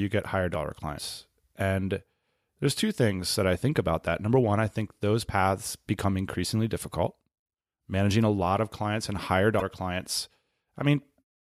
you get higher dollar clients. And there's two things that I think about that. Number one, I think those paths become increasingly difficult managing a lot of clients and higher dollar clients. I mean,